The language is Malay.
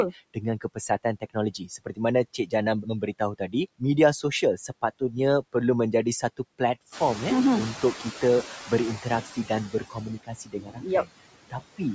Alright. Dengan kepesatan teknologi. Seperti mana Cik Jana memberitahu tadi media sosial sepatutnya perlu menjadi satu platform eh mm-hmm. untuk kita berinteraksi dan berkomunikasi dengan rakan yep. tapi